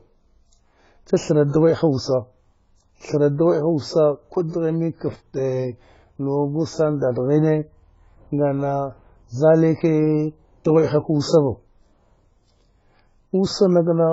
cha tharach dghwi’h wusa thra dghwi’a ha wusa ku dghi mikka fte luwa gos sana dadaghine ng ana zalike dghwi’ah ka wusava wusa na knag